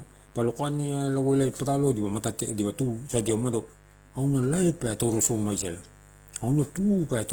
palo kanea lago elae ia patalo dipa matate, dipa tusadia umado auna laip pe atoro soma isala auna tu pe